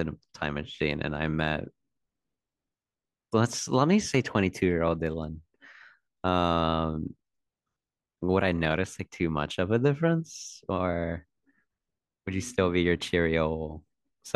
in a time machine and I met let's let me say 22 year old Dylan. Um, would I notice like too much of a difference or would you still be your cheery old